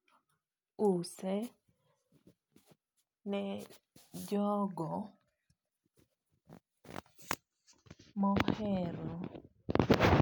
use ne jogo mohero